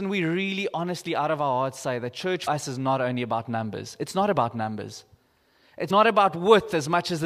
we really honestly out of our hearts say that church us is not only about numbers, it's not about numbers. It's not about width as much as